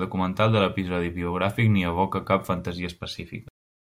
documental de l'episodi biogràfic ni evoca cap fantasia específica.